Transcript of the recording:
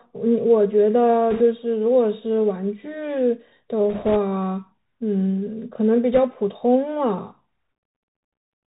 嗯我觉得就是，如果是玩具的话，嗯，可能比较普通了，